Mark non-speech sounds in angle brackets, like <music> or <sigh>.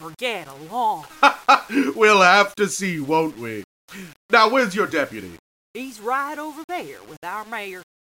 get along? <laughs> we'll have to see, won't we? Now, where's your deputy? He's right over there with our mayor